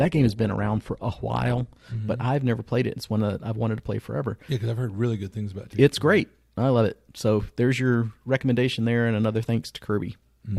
that game has been around for a while, mm-hmm. but I've never played it. It's one that I've wanted to play forever. Yeah, because I've heard really good things about it. It's great. I love it. So there's your recommendation there, and another thanks to Kirby.